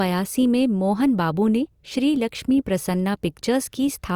बयासी में मोहन बाबू ने श्री लक्ष्मी प्रसन्ना पिक्चर्स की